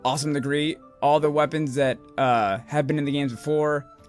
awesome degree. All the weapons that uh, have been in the games before